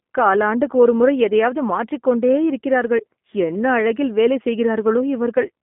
காலாண்டுக்கு ஒரு முறை எதையாவது மாற்றிக்கொண்டே இருக்கிறார்கள். என்ன அழகில் வேலைச் செய்கிறார்களோ இவர்கள்!